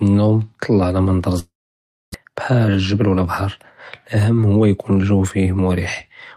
אֶלנוּם טַל עלא מַנְטַ׳ר בּחַאל גַ׳בַּל ולא בַּחְר, אלאַהַם הוּא יְכוּן פִיה אֶלג׳וּ מְרִיח